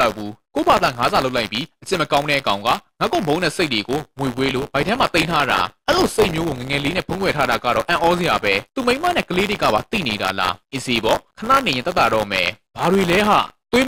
တော့ဘူးကိုဘာသာငါးစာလောက်လိုက်ပြီးအစ်စ်မကောင်းတဲ့အကောင်ကငါ့ကုံဘုံနဲ့စိတ်တွေကိုမွေဝေးလို့ဗိုက်ထဲမှာတိမ့်ထားတာအဲ့လိုစိတ်မျိုးကိုငငယ်လေးနဲ့ဖုံးကွယ်ထားတာကတော့အံ့ဩစရာပဲသူမိမနဲ့ကလေးတွေကပါတိနေတာလားအစ်စီပေါ့ခဏနေရင်တတ်တာတော့မယ်ဘာတွေလဲဟာသွေး